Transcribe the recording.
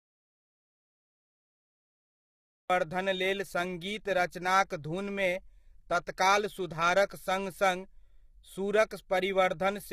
सौन्दर्यवर्द्धन लेल सङ्गीत रचनाक धुनमे तत्काल सुधारक सङ सङ सुरक परिवर्धन